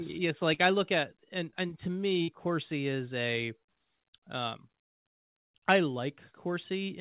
I, it's like I look at and and to me Corsi is a um I like Corsi,